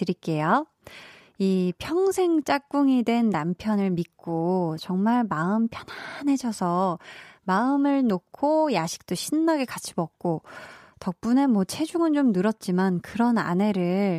보내드릴게요. 이 평생 짝꿍이 된 남편을 믿고 정말 마음 편안해져서 마음을 놓고 야식도 신나게 같이 먹고 덕분에 뭐 체중은 좀 늘었지만 그런 아내를